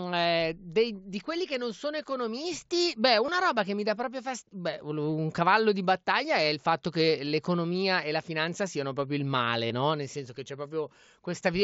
eh, dei, di quelli che non sono economisti, beh, una roba che mi dà proprio fastidio, un cavallo di battaglia è il fatto che l'economia e la finanza siano proprio il male, no? Nel senso che c'è proprio questa e